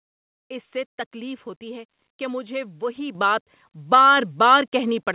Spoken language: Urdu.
اس سے تکلیف ہوتی ہے کہ مجھے وہی بات بار بار کہنی